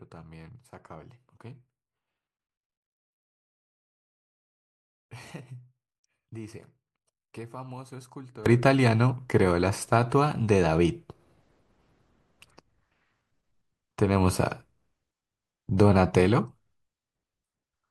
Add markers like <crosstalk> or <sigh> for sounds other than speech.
también sacable, ¿ok? <laughs> Dice, ¿qué famoso escultor italiano creó la estatua de David? Tenemos a Donatello,